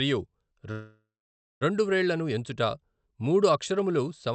మరియు రెండు వ్రేళ్ళను ఎంచుట, మూడు అక్షరములు